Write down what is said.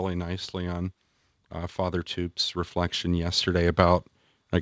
really nicely on uh, Father Toups' reflection yesterday about I